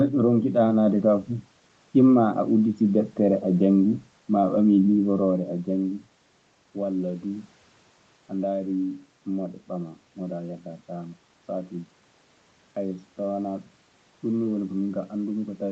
Neɗɗo ronki ɗaanaade kaa fuu, immaa a udditii deftere a janngii ma a ɓami liiworoore a janngii, walla a ndaari moɗe ɓamaa moɗaa yalla aɗa ɗannoo, saatuuje. Ɗum nii woni ko anndumi ko